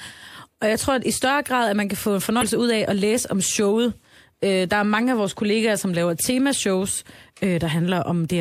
Og jeg tror at i større grad, at man kan få en fornøjelse ud af at læse om showet. Øh, der er mange af vores kollegaer, som laver temashows, øh, der handler om det